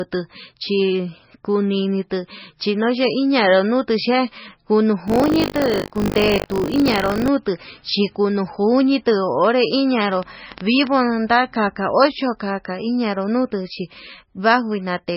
chí, kuninitu chinoch hi ñanruu no'o tu xhe kuño'o ngunite kundetu iñanru nutuu chiko ñojunitu onré iñanru vivi nandaka ocho kaka iñanro ndutuu chí vaguu nate